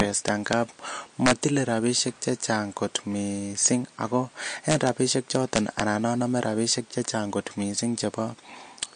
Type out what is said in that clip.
matile rabisiek chechang kot missing ako en rabisiek choton anan anome rabisiek chechang